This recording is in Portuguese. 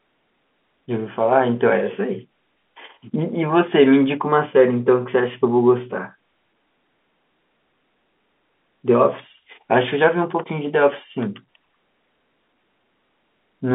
Já ouviu falar? Então, é essa aí. E, e você, me indica uma série, então, que você acha que eu vou gostar? The Office? Acho que eu já vi um pouquinho de The Office, sim. Não